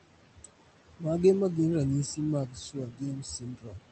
Mage magin ranyisi mag Swyer James syndrome?